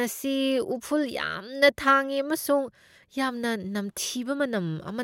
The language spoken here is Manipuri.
ꯑꯁꯤ ꯎꯐꯨꯜ ꯌꯥꯝꯅ ꯊꯥꯡꯏ ꯑꯃꯁꯨꯡ ꯌꯥꯝꯅ ꯅꯝꯊꯤꯕ ꯃꯅꯝ ꯑꯃ